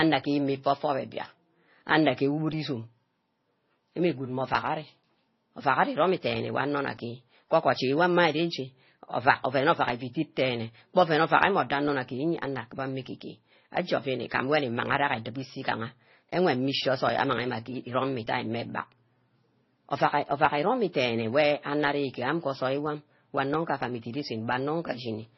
anor adim-meh ufor-ford ebia, anor akeh awiru izome, mme good mme ovack enwe, ovack iromi nne dene wor, onor nna gaer, ke ogaji worma ari ere eje ovack oven ovack utu dick dene, gba oven ovack wor anor nne gaer iye, anor akubo mma agaer-gaer aje ovini igam wor nimaghara edubor ise igahe, enwe mmi isor soil amang mme agear itome mme idia mme egbang ovack eromi denne wor anor ari gaer ke osoil wor onor mbeh agami idere esen gba anor mba ashini